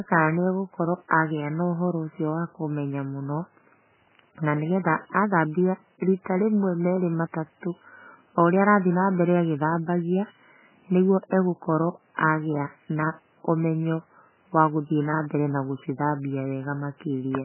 kana nĩegũkorwo agĩa na ũhoro ũcio wa kũmenya mũno, na nĩgetha athambia rita rĩmwe merĩ matatũ, o ũrĩa arathiĩ na mbere agĩthambagia, nĩguo egũkorwo agĩa na ũmenyo wa gũthiĩ na mbere na gũcithambia wega makĩria.